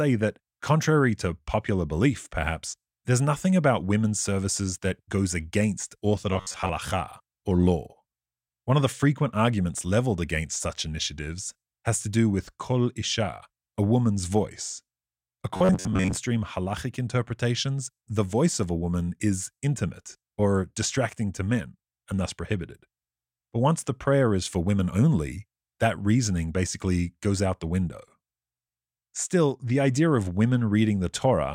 say that, contrary to popular belief, perhaps, there's nothing about women's services that goes against Orthodox halakha, or law. One of the frequent arguments leveled against such initiatives has to do with kol isha, a woman's voice. According to mainstream halachic interpretations, the voice of a woman is intimate or distracting to men, and thus prohibited. But once the prayer is for women only, that reasoning basically goes out the window. Still, the idea of women reading the Torah